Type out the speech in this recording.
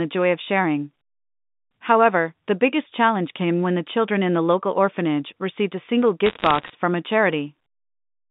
the joy of sharing. However, the biggest challenge came when the children in the local orphanage received a single gift box from a charity.